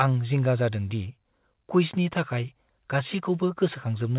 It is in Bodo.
आं जिंगा जादों दि क्वुइजनि थाखाय गासिखौबो गोसोखांजोबनो